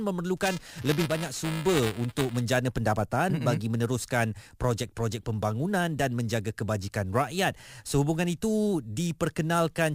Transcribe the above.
memerlukan lebih banyak sumber untuk menjana pendapatan mm-hmm. bagi meneruskan projek-projek pembangunan dan menjaga kebajikan rakyat. Sehubungan itu diperkenalkan